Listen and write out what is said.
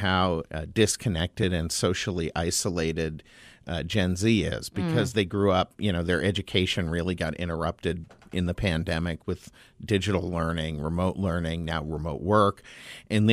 how uh, disconnected and socially isolated uh, Gen Z is mm. because mm. they grew up. You know, their education really got interrupted in the pandemic with digital learning, remote learning, now remote work. And they